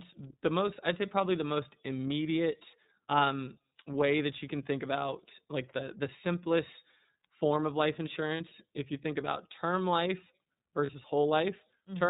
the most, I'd say probably the most immediate um, way that you can think about, like the the simplest form of life insurance. If you think about term life versus whole life, mm-hmm. term